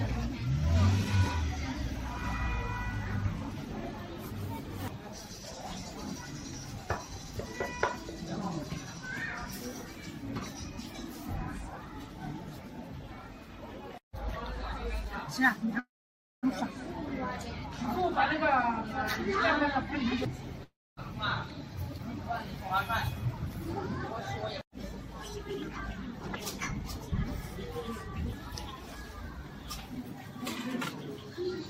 凉爽。你给把那个，那个那个，给你。